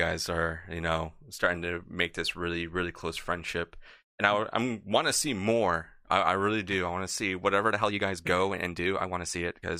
guys are, you know, starting to make this really, really close friendship. And I, I want to see more. I, I, really do. I want to see whatever the hell you guys go and, and do. I want to see it because